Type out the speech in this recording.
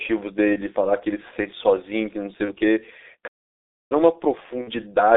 motivos dele, falar que ele se sente sozinho, que não sei quê. uma profundidade